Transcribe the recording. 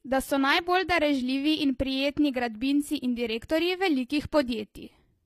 da so najbolj darežljivi in prijetni gradbinci in direktorji velikih podjetij.